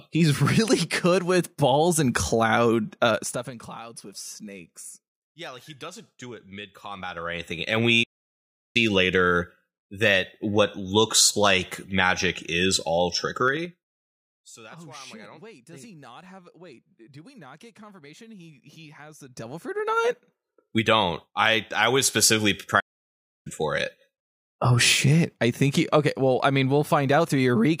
he's really good with balls and cloud uh, stuff in clouds with snakes. Yeah, like he doesn't do it mid combat or anything. And we see later that what looks like magic is all trickery. So that's oh, why I'm like, I don't wait. Does think- he not have? Wait, do we not get confirmation he he has the devil fruit or not? We don't. I I was specifically trying for it. Oh shit! I think you. Okay. Well, I mean, we'll find out through your